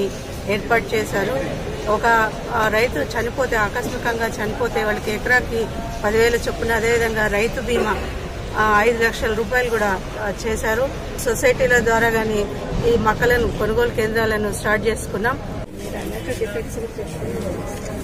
ఏర్పాటు చేశారు ఒక రైతు చనిపోతే ఆకస్మికంగా చనిపోతే వాళ్ళకి ఎకరాకి పదివేల చొప్పున అదేవిధంగా రైతు బీమా ఐదు లక్షల రూపాయలు కూడా చేశారు సొసైటీల ద్వారా కానీ ఈ మక్కలను కొనుగోలు కేంద్రాలను స్టార్ట్ చేసుకున్నాం